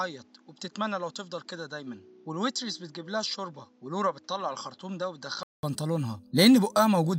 وبتتمنى لو تفضل كده دايما والويتريس بتجيب لها الشوربه ولورا بتطلع الخرطوم ده وبتدخله في بنطلونها لان بقها موجود